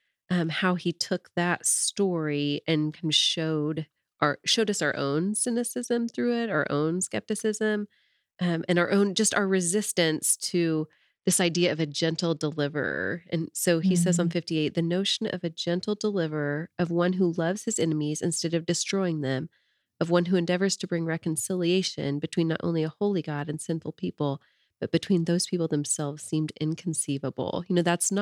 um, how he took that story and kind of showed our showed us our own cynicism through it, our own skepticism um, and our own just our resistance to this idea of a gentle deliverer. And so he mm-hmm. says on mm-hmm. 58 the notion of a gentle deliverer, of one who loves his enemies instead of destroying them, of one who endeavors to bring reconciliation between not only a holy God and sinful people, but between those people themselves seemed inconceivable. You know, that's